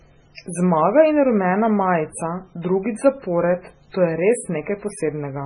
Zmaga in rumena majica drugič zapored, to je res nekaj posebnega.